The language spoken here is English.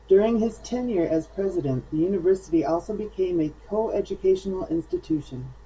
During his tenure as president, the university also became a coeducational institution.